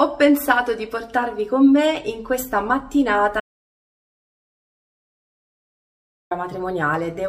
ho pensato di portarvi con me in questa mattinata matrimoniale. Devo